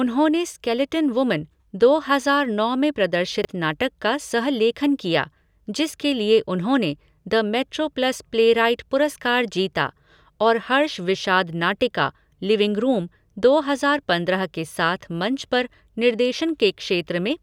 उन्होंने skeleton woman, दो हजार नौ में प्रदर्शित नाटक का सह लेखन किया, जिसके लिए उन्होंने द मेट्रोप्लस प्लेराइट पुरस्कार जीता, और हर्ष विषाद नाटिका, लिविंग रूम, दो हजार पंद्रह के साथ मंच पर निर्देशन के क्षेत्र में